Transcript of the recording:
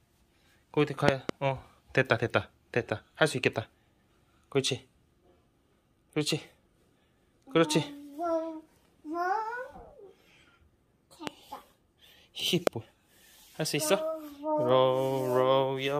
거기 가야, 어, 됐다, 됐다, 됐다. 할 수 있겠다. 그렇지. 그렇지. 그렇지. 됐다. 히뭐 할수 있어? Row, row your